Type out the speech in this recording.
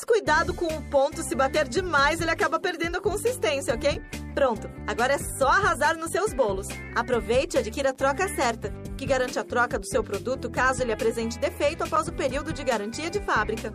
cuidado com o ponto, se bater demais ele acaba perdendo a consistência, ok? Pronto, agora é só arrasar nos seus bolos. Aproveite e adquira a troca certa, que garante a troca do seu produto caso ele apresente defeito após o período de garantia de fábrica.